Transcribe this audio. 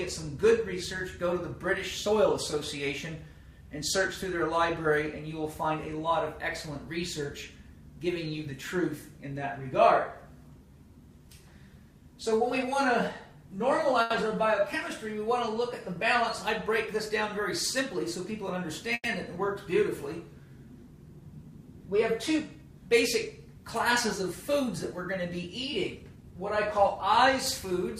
get some good research, go to the British Soil Association and search through their library, and you will find a lot of excellent research giving you the truth in that regard. So when we want to normalize our biochemistry, we want to look at the balance. I break this down very simply so people can understand it. It works beautifully. We have two basic classes of foods that we're going to be eating. What I call eyes foods